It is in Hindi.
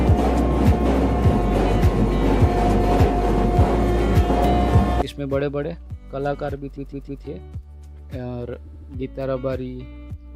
इसमें बड़े बड़े कलाकार भी थे और गीता रबारी